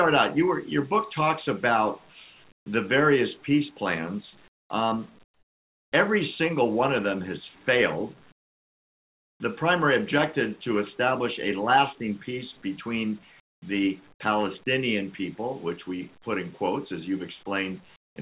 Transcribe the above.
start out. You were, your book talks about the various peace plans. Um, Every single one of them has failed. The primary objective to establish a lasting peace between the Palestinian people, which we put in quotes, as you've explained in